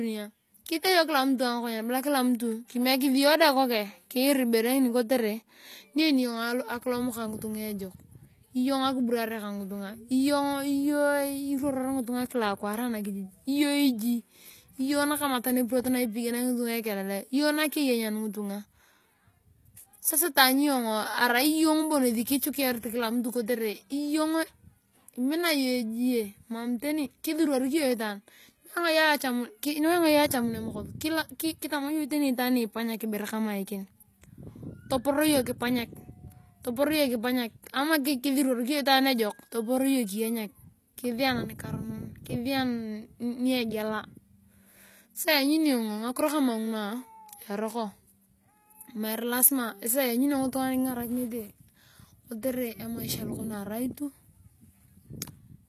edunia ketete yong kila mtu angakonyen bala kila mtu kimakisi yong dae kur ibere ngini kotere niyeni iyong akilomong kangitunga ejok. Iyong akiburare kongitunga. iyong inioror ngitunga kila akwaar anakiji iyong iji iyong nakamatan epurot ipiganakini sua ekelele. iyong nakienyan ngitunga. sasa taany yongoo arai iyong bon kichukiarit kila mtu kotore. iyong imina yong ejie. mam tani kisurorik iyong itaan niwainga iyong achamun emokos kitama yong tani itaan nifaanyak ibore kama eken tapor iyong kipanyak ama kisurorik sasa ianyuni yong ngakirio kama nguna eroko. Mere lasima sasa lanyuni yong ngitunga nikingarakinete kitere emaisha lokon loaraitu.